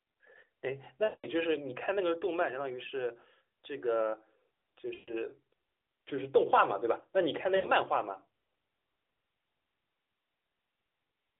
哎，那就是你看那个动漫，相当于是这个就是就是动画嘛，对吧？那你看那漫画嘛，